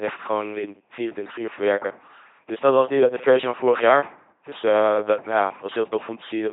echt gewoon in 24 uur verwerken. Dus dat was die, de versie van vorig jaar. Dus eh, dat nou ja, was heel tof om te zien dat